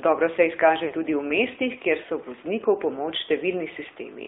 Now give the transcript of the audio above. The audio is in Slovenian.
Dobro se izkaže tudi v mestih, kjer so vozniku v pomoč številni sistemi.